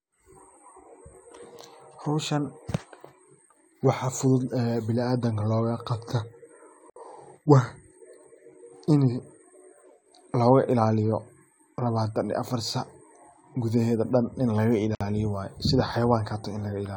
Hawshan waxaa fudud ee biniadamka looga qabta waa in looga ilaaliyo labatan iyo afar sac gudaheeda dan in laga ilaaliyo waye sida xayawanka hata in laga